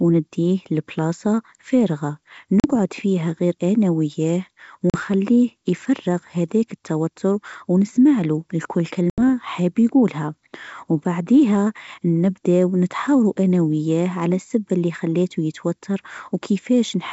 ونديه للبلاصه فارغه نقعد فيها غير انا وياه ونخليه يفرغ هذاك التوتر ونسمعله لكل كلمه حاب يجولها وبعديها نبدا انا وياه على السب اللي خليته يتوتر وكيفاش